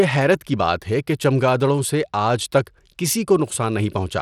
حیرت کی بات ہے کہ چمگادڑوں سے آج تک کسی کو نقصان نہیں پہنچا۔